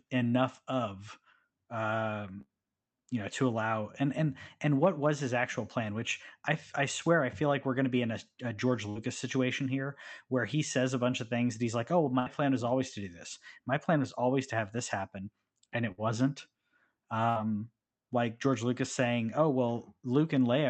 enough of, um, you know, to allow and and and what was his actual plan? Which I I swear I feel like we're going to be in a, a George Lucas situation here, where he says a bunch of things that he's like, oh, well, my plan is always to do this. My plan is always to have this happen, and it wasn't. Um, like George Lucas saying, "Oh well, Luke and Leia